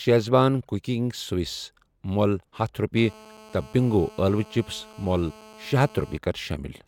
Schezwan cooking sauce مۄل ہتھَ رۄپیہِ تہٕ بِنٛگو ٲلوٕ چِپس مۄل شے ہتھَ رۄپیہِ کر شٲمِل۔